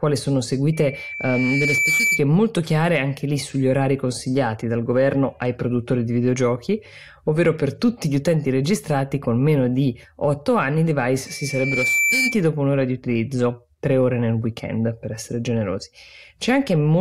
quale sono seguite um, delle specifiche molto chiare anche lì sugli orari consigliati dal governo ai produttori di videogiochi, ovvero per tutti gli utenti registrati con meno di 8 anni i device si sarebbero spenti dopo un'ora di utilizzo, tre ore nel weekend, per essere generosi. C'è anche molta